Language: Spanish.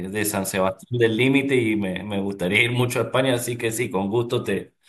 de San Sebastián del Límite y me, me gustaría ir mucho a España, así que sí, con gusto te,